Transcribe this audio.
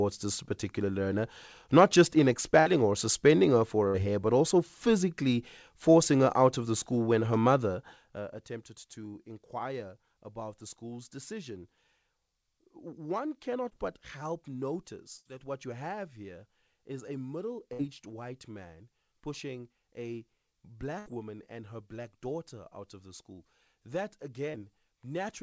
this particular learner, not just in expelling or suspending her for her hair, but also physically forcing her out of the school when her mother uh, attempted to inquire about the school's decision. One cannot but help notice that what you have here is a middle aged white man pushing a black woman and her black daughter out of the school. That again naturally